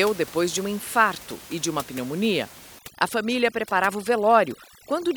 depois de um infarto e de uma pneumonia. A família preparava o velório quando